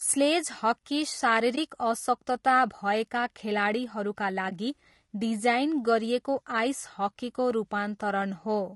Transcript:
Sledge hockey शारीरिक अशक्तता भएका खेलाडीहरूका लागि डिजाइन गरिएको आइस हक्कीको रूपान्तरण हो।